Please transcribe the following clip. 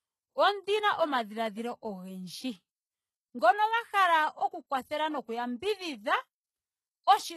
ondina omadhiladhilo ogendji ngono ga hala oku kwatha noku yambidhidha